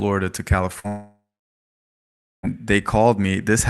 florida to california they called me this